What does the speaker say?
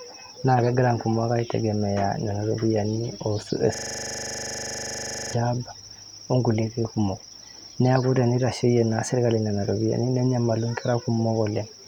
naa kegira inkumok aitegemea nena ropiyani CS[jab]CS onkulie ake kumok neeku tenitasheyie naa CS[serkali]CS nena ropiyani nenyamalu inkera kumok oleng'